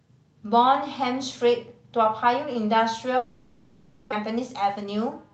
Bonham Street Toa Payoh Industrial Tampines Avenue